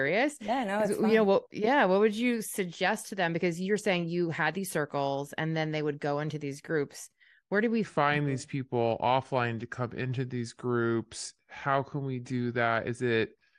curious. Yeah, no, you know, yeah, what would you suggest to them? Because you're saying you had these circles, and then they would go into these groups. Where do we find mm-hmm. these people offline to come into these groups? How can we do that? Is it